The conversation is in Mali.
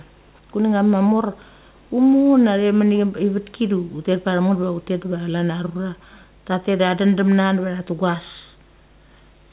kuneng abik ia mor umo nathe mini ivetki utet pathem nget diva chlan arura tatet pathem nget diva chlan arura tatet tha den dem na diva cha tugas.